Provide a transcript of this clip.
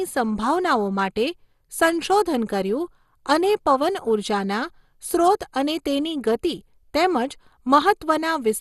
સંભાવનાઓ માટે સંશોધન કર્યું અને પવન ઊર્જાના સ્રોત અને તેની ગતિ તેમજ મહત્ત્વના